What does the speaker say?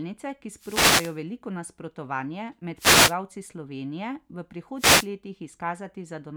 ki sprožajo veliko nasprotovanje med prebivalci Slovenije, v prihodnjih letih izkazati za